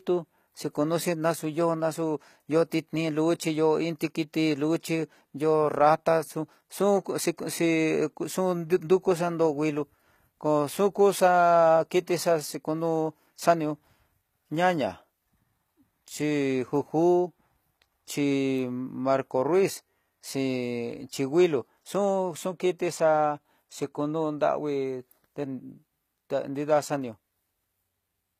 xikondoxi naxu yúu naxú, yo'ó ti nid luxhi yo'ó inti kiti luxhi, yo'ó rata xu xun xi xi'í xun dukuxandó nguilo ko xuyu xa'á kitixaxi konúu anió ñaña chíjuju chímarco ruiz xii chí nguilo xon xokitixa´'a xhikondangui ten ninda xanió.